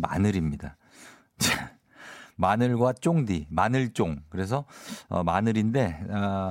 마늘입니다. 마늘과 쫑디, 마늘쫑. 그래서 어, 마늘인데 어,